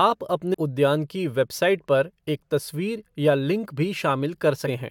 आप अपने उद्यान की वेबसाइट पर एक तस्वीर या लिंक भी शामिल कर सकते हैं।